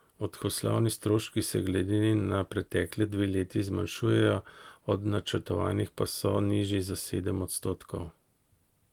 poslovni stroški se glede na pretekli dve leti zmanjšujejo, od načrtovanih pa so nižji za sedem odstotkov.